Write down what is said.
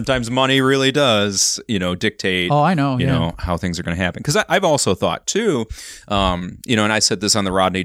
sometimes money really does, you know, dictate. Oh, I know. You yeah. know how things are going to happen. Because I've also thought too, um, you know, and I said this on the Rodney